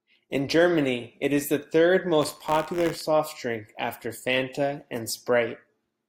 In Germany, it is the third most popular soft drink, after Fanta and Sprite.